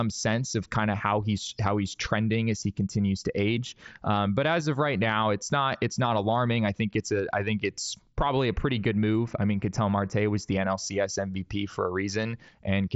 some sense of kind of how he's how he's trending as he continues to age. Um, but as of right now, it's not it's not alarming. I think it's a I think it's probably a pretty good move. I mean, Ketel Marte was the NLCS MVP for a reason and